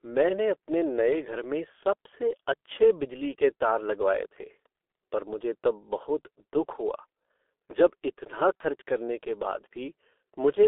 मैंने अपने नए घर में सबसे अच्छे बिजली के तार लगवाये थे पर मुझे तब बहुत दुख हुआ जब इतना खर्च करने के बाद भी मुझे